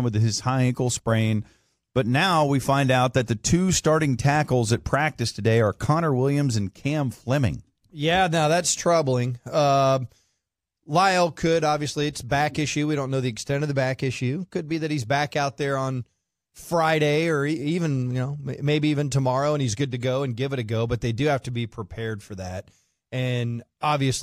with his high ankle sprain. But now we find out that the two starting tackles at practice today are Connor Williams and Cam Fleming. Yeah, now that's troubling. Uh, La'el could, obviously, it's back issue. We don't know the extent of the back issue. Could be that he's back out there on Friday or even, you know, maybe even tomorrow and he's good to go and give it a go. But they do have to be prepared for that. And obviously,